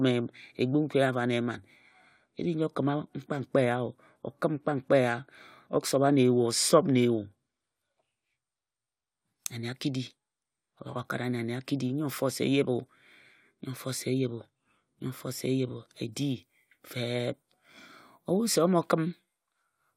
egbu nkui aji afo eman eri nji o kǝma nkankpa eye o o kǝm mkpanka eya o sobha na eya o sop na eya ane a ki di o bhak o kare ane ane a ki di, nnyo mfo se e yebhe o. Nnyo mfo se e yebhe o e-dk feep. Ebhu se o mo kǝm